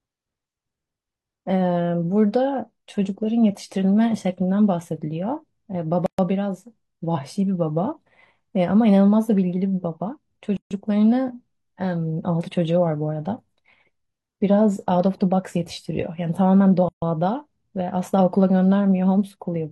E, burada çocukların yetiştirilme şeklinden bahsediliyor. E, baba biraz vahşi bir baba E, ama inanılmaz da bilgili bir baba. Çocuklarını, em, altı çocuğu var bu arada. biraz out of the box yetiştiriyor. Yani tamamen doğada ve asla okula göndermiyor, homeschool